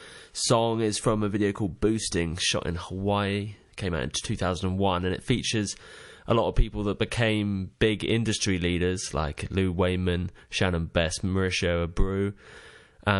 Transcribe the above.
song is from a video called "Boosting," shot in Hawaii. Came out in 2001, and it features a lot of people that became big industry leaders like Lou Wainman, Shannon Best, Mauricio Abreu.